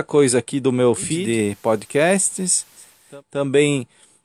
coisa aqui do meu feed de podcasts. Também